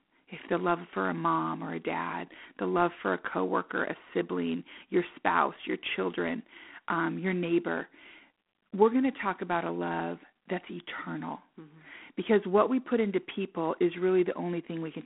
If the love for a mom or a dad, the love for a coworker, a sibling, your spouse, your children, um, your neighbor, we're going to talk about a love that's eternal. Mm-hmm. Because what we put into people is really the only thing we can